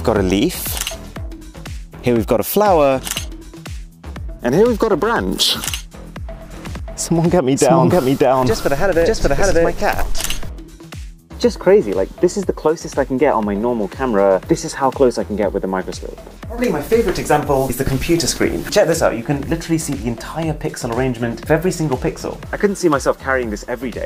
got a leaf, here we've got a flower, and here we've got a branch. Someone get me down. Just for the hell of it, this is my cat just crazy. Like this is the closest I can get on my normal camera. This is how close I can get with the microscope. Probably my favorite example is the computer screen. Check this out. You can literally see the entire pixel arrangement of every single pixel. I couldn't see myself carrying this every